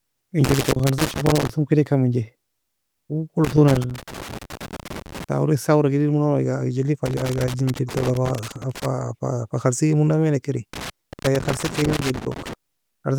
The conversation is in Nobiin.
En jely toe khalsesh asoon kedika menj اول laton eiga sawrae sawra griedi mon aiga jely fa aiga ginkid toga fa fa fa khalseig mona manik eri eiga khalsich eg en jely toka